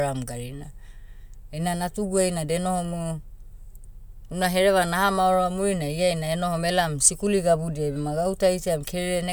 varam garina. Eina natugu heina denohomu, una hereva nahamaoroa murinai ia eina enohom elaom sikuli gabudiai bema gauta eitaiam kerere